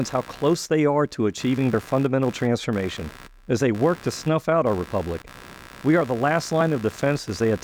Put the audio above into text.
how close they are to achieving their fundamental transformation as they work to snuff out our republic. We are the last line of defense as they